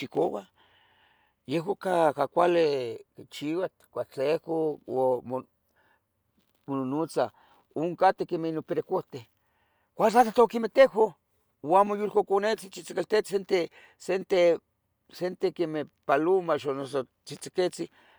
tichihchicouah yehuan ca cacuali quichiua ualtlicoh mononotzah oncateh quemeh nopiricutih uan tlatlahtuah quemeh teju uan moyolconetzin tzihtzitetzen sente quemeh sente quemeh palomah xonoso tzihtziquisih